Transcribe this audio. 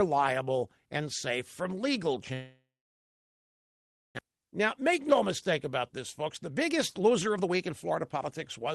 reliable, and safe from legal Now, make no mistake about this, folks. The biggest loser of the week in Florida politics was